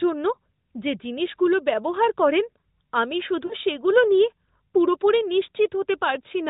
জন্য যে জিনিসগুলো ব্যবহার করেন আমি শুধু সেগুলো নিয়ে পুরোপুরি নিশ্চিত হতে পারছি